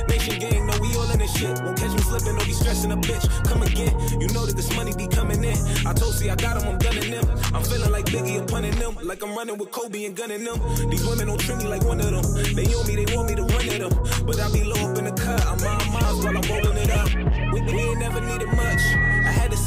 Nation gang, no, we all in this shit. Won't catch me slipping, don't be stressing a bitch. Come again, you know that this money be coming in. I told C I got him, I'm gunning them. I'm feeling like Biggie, I'm punning them. Like I'm running with Kobe and gunning them. These women don't treat me like one of them. They owe me, they want me to run never needed much. I had to